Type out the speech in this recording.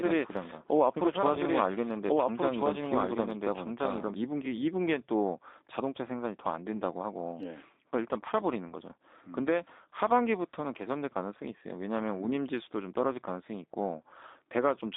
대한 부담감 그러니까 사람들이 어 앞으로 좋아지는 건 알겠는데 당장 이런 비용 부담이 있다 보니까 2분기 2분기엔 또 자동차 생산이 더 안 된다고 하고 예. 그러니까 일단 팔아버리는 거죠. 음. 근데 하반기부터는 개선될 가능성이 있어요. 왜냐하면 음. 운임 지수도 좀 떨어질 가능성이 있고 배가 좀